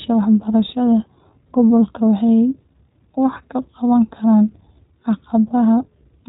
waxbarashada gobolka waxay wax ka qaban kartaa caqabadaha